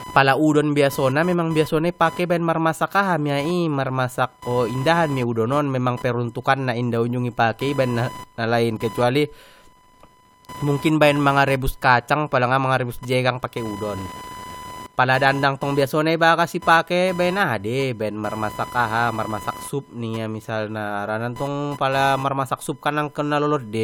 pala udon biasona memang biasona i pake baen mar masak aha mia i marmasak indahan mia udon on memang peruntukkanna inda unjung ipake baen nalain kecuali, mungkin baen manga rebus kacang palanga mangerebus jegang pake udon pala dandang tong biasona i bagas ipake baen aha dei baen mar masak aha marmasak sup ningia misalna harana ntong pala mar masak sup kan angkon na lolot